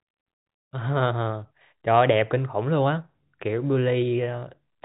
Ờ, Trời ơi, đẹp kinh khủng luôn á. Kiểu Billy ờ,